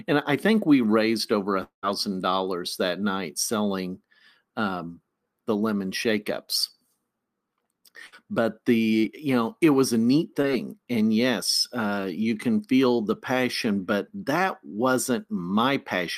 And I think we raised over a thousand dollars that night selling um, the lemon shakeups but the you know it was a neat thing and yes uh, you can feel the passion but that wasn't my passion